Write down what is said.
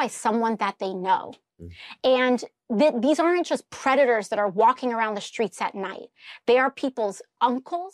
by someone that they know. Mm. And th- these aren't just predators that are walking around the streets at night. They are people's uncles,